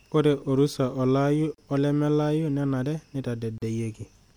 Ore orusa olaayu olemelaaayu nenare neitadedeyieki.